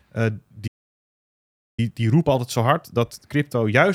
eh, die, die roepen altijd zo hard dat crypto juist